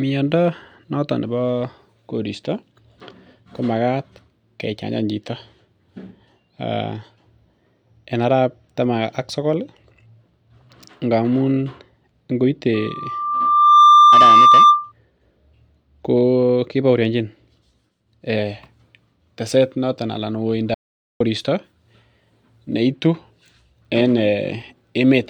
Miondo noton nebo koristo komakat kechanjan chito en arap taman ak sokol ih ngamun ngoite arawaniton ko kibooryonjin tesetet noton anan oindab koristo neitu en emet